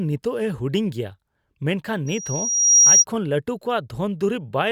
ᱱᱤᱛᱚᱜ ᱮ ᱦᱩᱰᱤᱧ ᱜᱮᱭᱟ, ᱢᱮᱱᱠᱷᱟᱱ ᱱᱤᱛ ᱦᱚᱸ ᱟᱡᱽ ᱠᱷᱚᱱ ᱞᱟᱹᱴᱩ ᱠᱚᱣᱟᱜ ᱫᱷᱚᱱᱼᱫᱩᱨᱤᱵᱽ ᱵᱟᱭ